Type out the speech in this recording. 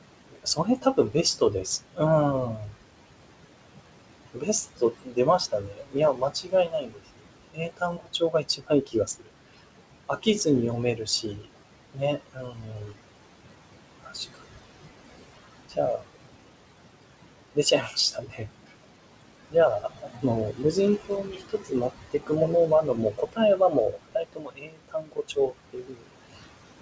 それ多分ベストです。うん。ベスト出ましたね。いや、間違いないです。英単語帳が一番いい気がする。飽きずに読めるし、ね、うん、確かに。じゃあ、出ちゃいましたね。じゃあ、あの、無人島に一つ持ってくものはの、もう答えはもう二人とも英単語帳っていう